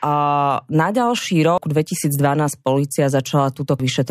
uh, na ďalší rok, roku 2012, policia začala túto vyšetrovať.